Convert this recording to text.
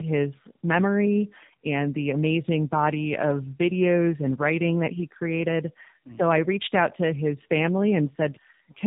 his memory and the amazing body of videos and writing that he created? Mm-hmm. So I reached out to his family and said, Can